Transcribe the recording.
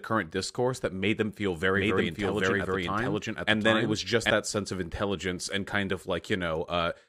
current discourse that made them feel very very intelligent at the time. And then it was just that sense of intelligence and kind of like you know. uh